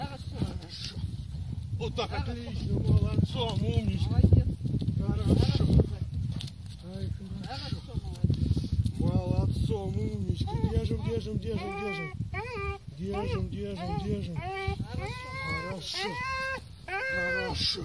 Хорошо. Вот так, отлично, молодцом, умничка. Молодец. Хорошо. хорошо. Молодцом, умничка. Держим, держим, держим, держим. Держим, держим, держим. Хорошо. Хорошо.